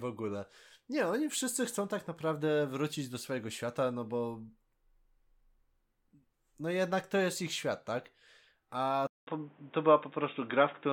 w ogóle. Nie, oni wszyscy chcą tak naprawdę wrócić do swojego świata, no bo no jednak to jest ich świat, tak? a to, to była po prostu gra, w